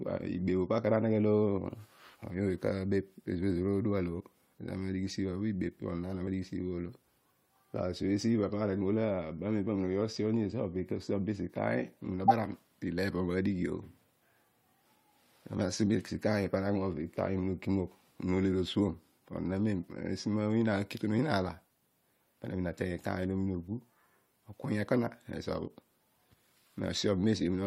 ibebh pobho akar aneghe molo ezira obobho odual obho. Esiibha ibebh ezobho esiibha pa ami na tu moghi ova onon esi ikaiy obaram nileebo bho ami na dighio. Ana si mesi ikaiy obho abele pana ki mo deghion awuny ikaiy obho ogimogh. irol ikiton oyiin aala. pana teiy ikaiy lo ole ikunya ekana ana